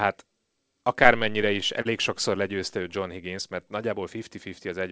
Tehát akármennyire is elég sokszor legyőzte ő John Higgins, mert nagyjából 50-50 az